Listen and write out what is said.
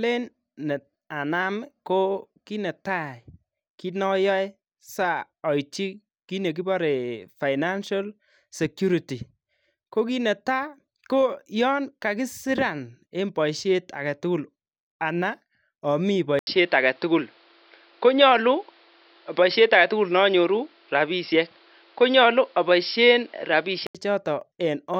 Alen anami ii ko kit netai kit noyoe soityi kit nekibore financial security kot neta ko Yoon kakisiran en boishet agetugul ana omi boishet agetugul konyolu boishet agetugul noonyoru rapishek konyolu aboishen rapishek chito en